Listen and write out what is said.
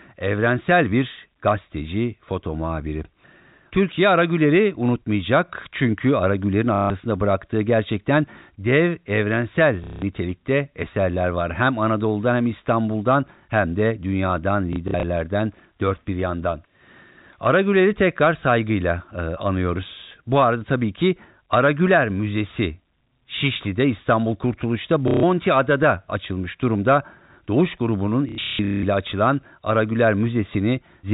evrensel bir gazeteci, foto muhabiri. Türkiye Aragüler'i unutmayacak çünkü Aragüler'in arkasında bıraktığı gerçekten dev evrensel nitelikte eserler var. Hem Anadolu'dan hem İstanbul'dan hem de dünyadan liderlerden dört bir yandan. Aragüler'i tekrar saygıyla e, anıyoruz. Bu arada tabii ki Aragüler Müzesi Şişli'de İstanbul Kurtuluş'ta Bomonti Adada açılmış durumda. Doğuş grubunun işbirliğiyle açılan Aragüler Müzesi'ni